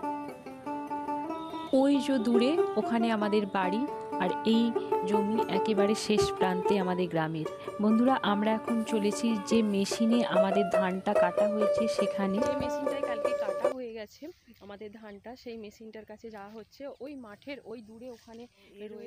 ওই যে দূরে ওখানে আমাদের বাড়ি আর এই জমি একেবারে শেষ প্রান্তে আমাদের গ্রামের বন্ধুরা আমরা এখন চলেছি যে মেশিনে আমাদের ধানটা কাটা হয়েছে সেখানে মেশিনটাই মেশিনটায় কালকে কাটা হয়ে গেছে আমাদের ধানটা সেই মেশিনটার কাছে যাওয়া হচ্ছে ওই মাঠের ওই দূরে ওখানে